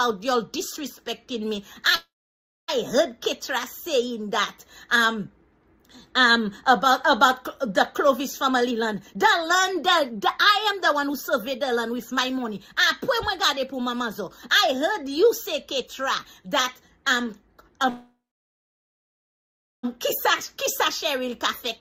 about y'all disrespecting me, I heard Ketra saying that, um, um, about, about the Clovis family land. The land, the, the, I am the one who surveyed the land with my money. Ah, my god, gade pou maman zo. I heard you say, Ketra, that, um, Ki sa chèwil ka fèk